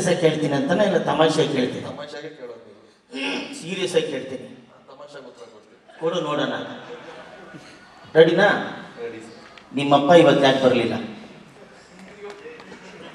ಆಗಿ ಕೇಳ್ತೀನಿ ಅಂತಾನೆ ಇಲ್ಲ ತಮಾಷೆ ಕೇಳ್ತೀನಿ ಸೀರಿಯಸ್ ಆಗಿ ಕೇಳ್ತೀನಿ ಕೊಡು ನೋಡೋಣ ರೆಡಿನಾ ನಿಮ್ಮಪ್ಪ ಇವತ್ತು ಯಾಕೆ ಬರಲಿಲ್ಲ